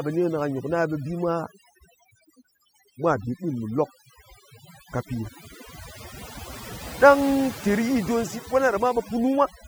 pò ni kɨnɨ ka nyòk na, ɓe bi mwa bè ɓwin mùn lok ka pi ɗa. Ɗang ter yi don sit pwana ɗa mwa, ɓe punu mwa,